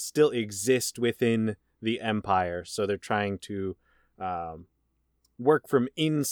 still exist within the Empire. So they're trying to um, work from